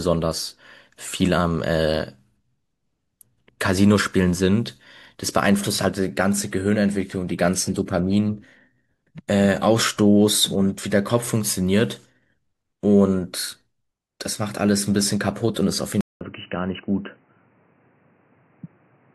besonders viel am äh, Casino spielen sind, das beeinflusst halt die ganze Gehirnentwicklung, die ganzen Dopamin, äh, Ausstoß und wie der Kopf funktioniert. Und das macht alles ein bisschen kaputt und ist auf jeden Fall wirklich gar nicht gut.